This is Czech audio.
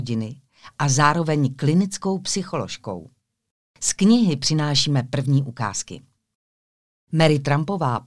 rodiny a zároveň klinickou psycholožkou. Z knihy přinášíme první ukázky. Mary Trumpová